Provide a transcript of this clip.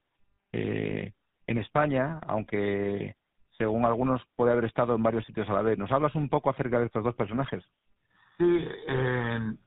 eh, en España, aunque según algunos puede haber estado en varios sitios a la vez. ¿Nos hablas un poco acerca de estos dos personajes? Sí, eh,